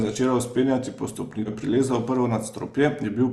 začela vzpenjati po stopnicah, je prilezla v prvo nadstropje, je bil